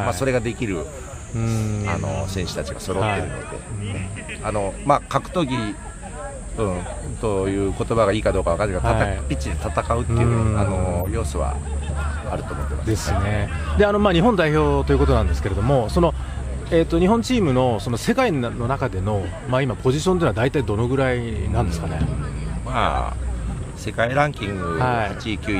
まあ、それができる。あの選手たちが揃っているので、ね、あのまあ、格闘技うん、という言葉がいいかどうか分かるないけど、はい、ピッチで戦うっていう、うあの要素はあると思ってますですねであの、まあ、日本代表ということなんですけれども、そのえーと、日本チームのその世界の中での、まあ、今、ポジションというのは大体どのぐらいなんですかね、まあ、世界ランキング8位、9